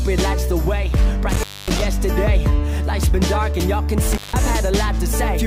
it lights the way, yesterday Life's been dark and y'all can see I've had a lot to say. Few